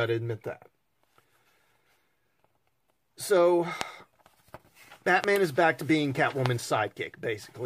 to admit that. So Batman is back to being Catwoman's sidekick, basically.